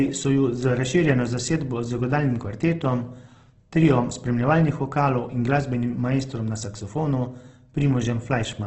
so ju z razširjeno zasedbo z godalnim kvartetom, triom spremljevalnih vokalov in glasbenim maestrom na saksofonu, Primožem Flajšmanom.